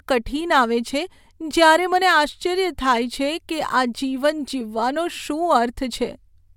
કઠીન આવે છે, જ્યારે મને આશ્ચર્ય થાય છે કે આ જીવન જીવવાનો શું અર્થ છે?